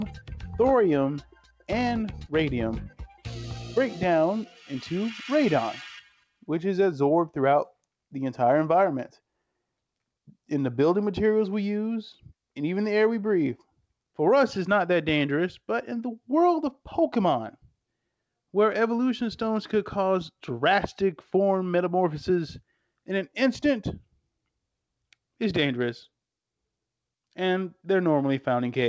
thorium, and radium break down into radon, which is absorbed throughout the entire environment. In the building materials we use, and even the air we breathe. For us, it's not that dangerous, but in the world of Pokemon, where evolution stones could cause drastic form metamorphoses in an instant, is dangerous, and they're normally found in